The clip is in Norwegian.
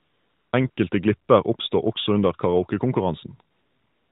Enkelte glipper oppstod også under karaoke-konkurransen.